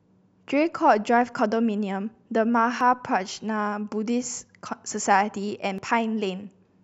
Draycott Drive Condominium The Mahaprajna Buddhist Society and Pine Lane